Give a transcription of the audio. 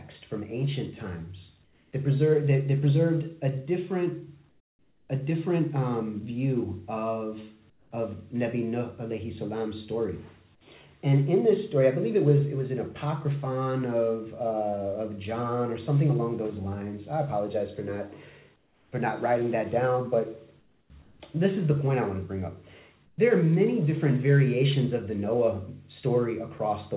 text from ancient times that preserved, that, that preserved a different, a different um, view of of Nabi Nuh alayhi salam's story. And in this story, I believe it was it was an apocryphon of uh, of John or something along those lines. I apologize for not for not writing that down, but this is the point I want to bring up. There are many different variations of the Noah story across the